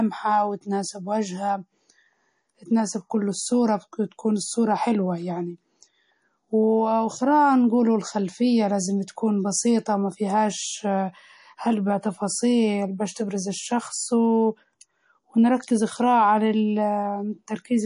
علشان ما تصير الصورة مهزوزة، وما ننسى نركز الكاميرا على عيون الشخص عشان يطلع